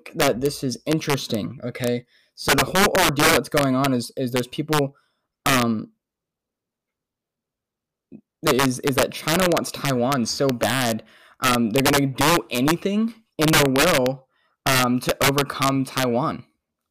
that this is interesting. Okay, so the whole ordeal that's going on is is those people, um, is is that China wants Taiwan so bad, um, they're gonna do anything in their will, um, to overcome Taiwan,